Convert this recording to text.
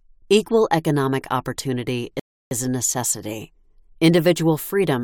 Equal economic opportunity is a necessity. Individual freedom